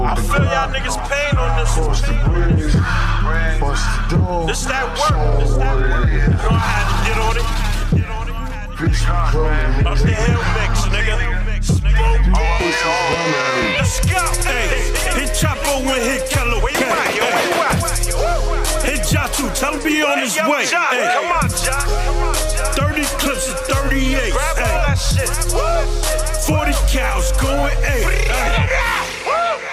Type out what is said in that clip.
the I feel y'all niggas pain. Force the bridge, bust the door. This that work. This that work. You know I had to get on it. Peace to Up the hill mix, nigga. Smoke all day Let's hit Chapo hit Kello. Hit Jatu, tell him be on his way. Hey.